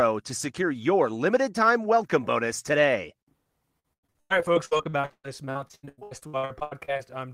to secure your limited time welcome bonus today. All right, folks, welcome back to this Mountain West Wire podcast. I'm